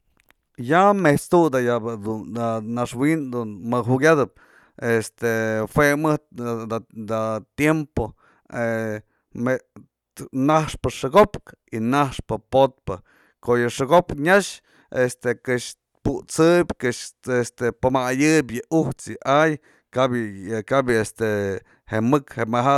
ya mejt's tu'u dayaba dun naxwin dun më jukiatëp, este jue mëjk da- da tiempo naxpë xëko'op y naxpë po'otpë, ko'o yë xëko'op nyax este këx put'sëp këx este pamayëb yë ujt's yë ay, kabë-kabë yë este je mëk yë maja